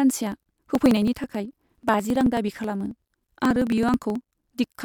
मानसिया होफैनायनि थाखाय बाजि रां दाबि खालामो आरो बियो आंखौ दिख्खार